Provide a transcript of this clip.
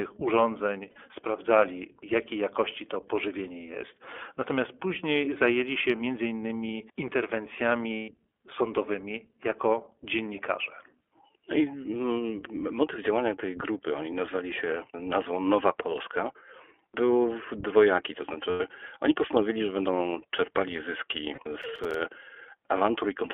urządzeń sprawdzali, jakiej jakości to pożywienie jest. Natomiast później zajęli się między innymi interwencjami sądowymi jako dziennikarze. No i mm, motyw działania tej grupy, oni nazwali się nazwą Nowa Polska, był dwojaki, to znaczy oni postanowili, że będą czerpali zyski z awantur i